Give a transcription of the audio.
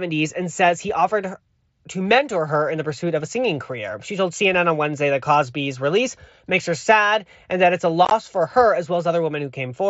70s and says he offered her to mentor her in the pursuit of a singing career. She told CNN on Wednesday that Cosby's release makes her sad and that it's a loss for her as well as other women who came